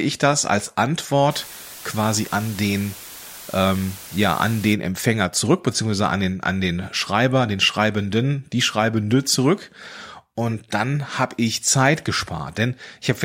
ich das als Antwort quasi an den ähm, ja an den Empfänger zurück, beziehungsweise an den, an den Schreiber, den Schreibenden, die Schreibende zurück. Und dann habe ich Zeit gespart. Denn ich habe